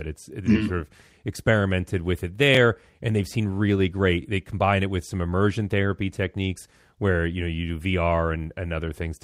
it's they mm. sort of experimented with it there, and they've seen really great. They combine it with some immersion therapy techniques where you know you do VR and, and other things